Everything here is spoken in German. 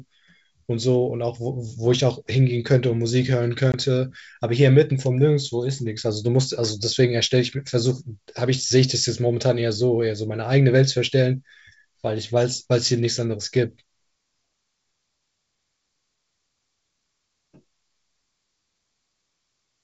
und so und auch wo, wo ich auch hingehen könnte und Musik hören könnte. Aber hier mitten vom Nirgendwo ist nichts. Also du musst, also deswegen erstelle ich, versuche, habe ich, sehe ich das jetzt momentan eher so, eher so meine eigene Welt zu erstellen, weil ich weiß, weil es hier nichts anderes gibt.